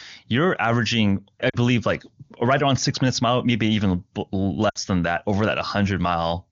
you're averaging, I believe, like right around six minutes mile, maybe even less than that over that 100 mile